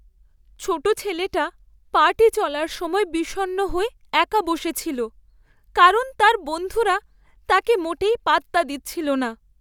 ছোটো ছেলেটা পার্টি চলার সময় বিষণ্ণ হয়ে একা বসেছিল কারণ তার বন্ধুরা তাকে মোটেই পাত্তা দিচ্ছিল না।